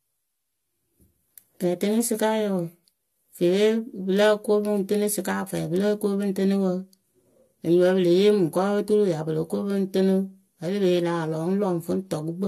Fɛɛtɨnɨsɩkayǝ wǝǝ fee pɨ lóo ko pɨŋ tɨnɨ sɩka fɛɛ pɨ lóo ko pɨŋ tɨnɨ wǝǝ enyipǝ pɨ le yee mɨŋkɔwe oturu ya pɨ lóo ko pɨŋ tɨnɨ vǝ́ le pe yi lah lɔ ŋ lɔ ŋ fɨ ŋ tɔ gukpǝ